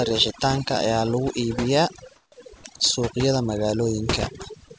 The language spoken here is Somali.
riixitaanka ayaa lagu iibiyaa suuqyada magaalooyinka.